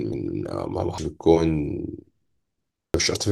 من ما ما في الكون مش شرط